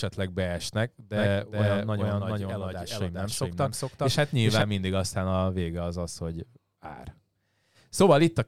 esetleg beesnek, de olyan nagyon nagy eladásaim nem szoktak, és hát nyilván mindig aztán a vége az az, hogy ár. Szóval itt a